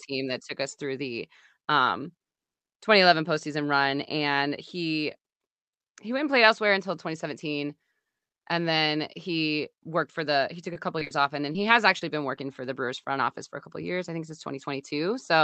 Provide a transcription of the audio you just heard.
team that took us through the um, 2011 postseason run, and he he went and played elsewhere until 2017 and then he worked for the he took a couple years off and then he has actually been working for the brewers front office for a couple years i think since 2022 so